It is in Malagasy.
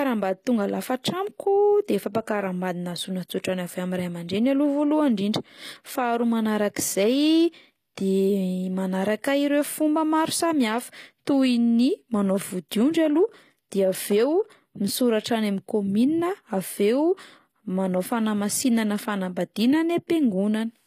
fampakaram-bady tonga lafatra amiko de fampakaram-bady nahazoana tso-drano avy amin'ny ray aman-dreny aloha voalohany indrindra, faharoa manarak'izay de manaraka ireo fomba maro samihafa toy ny manao vodiondry aloha de avy eo misoratra any amin'ny kaominina, avy eo manao fanamasinana fanambadiana any am-piangonana.